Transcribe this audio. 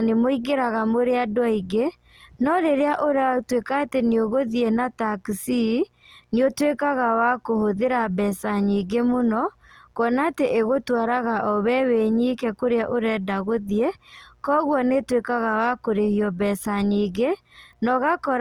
nĩmũingĩraga mũrĩ andũ aingĩ, no rĩrĩa ũratuĩka atĩ nĩũgũthiĩ na taxi, nĩũtuĩkaga wa kũhũthĩra mbeca nyingĩ mũno, kuona atĩ ĩgũtwaraga o we wĩ nyike kũrĩa ũrenda gũthiĩ, koguo nĩtuĩkaga wa kũrĩhio mbeca nyingĩ, na ũgakora